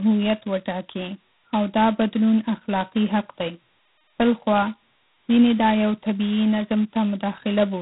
هویت وټاکي، او دا بدلون اخلاقي حق دی. بل خوا، ځینې دا یو طبیعي نظم ته مداخله